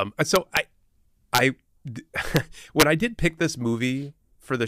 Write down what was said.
so I, I, when I did pick this movie, for the